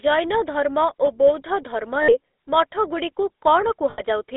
ଜୈନଧର୍ମ ଓ ବୌଦ୍ଧଧର୍ମରେ ମଠଗୁଡ଼ିକୁ କ'ଣ କୁହାଯାଉଥିଲା?